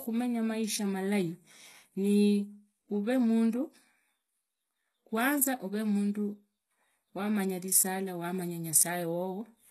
khumenya maisha malai, nii uvemundu, kwanza uveemundu wamanya lisala wamanye nyasaye wowo,